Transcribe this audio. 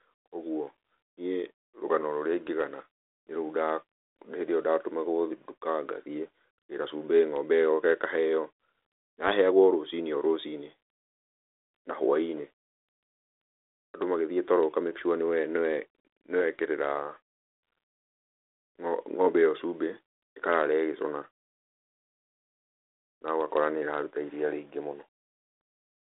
Koguo niĩ rũgano rũrĩa ĩngĩgana nĩ rũu nĩ hĩndĩ ĩyo ndatũmagwo ndũka gathiĩ ngagĩra cumbĩ ng'ombe ĩyo ĩkaheyo. Yaheyagwo o rũcinĩ o rũcinĩ na hwa-inĩ andũ magĩthiĩ toro ũka make sure nĩ waĩkĩrĩra ng'ombe ĩyo cumbĩ ĩkarara ĩgĩcuna, na ũgakora nĩ irarũta iria rĩingĩ mũno.